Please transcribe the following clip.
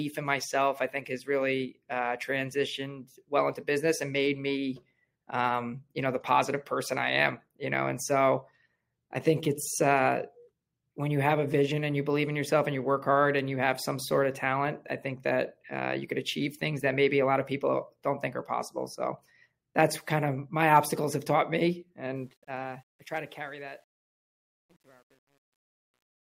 in myself, I think, has really uh, transitioned well into business and made me, um, you know, the positive person I am. You know, and so I think it's uh, when you have a vision and you believe in yourself and you work hard and you have some sort of talent, I think that uh, you could achieve things that maybe a lot of people don't think are possible. So that's kind of my obstacles have taught me, and uh, I try to carry that into our business and into our culture